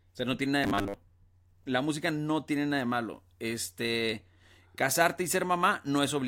O sea, no tiene nada de malo. La música no tiene nada de malo. Este, casarte y ser mamá no es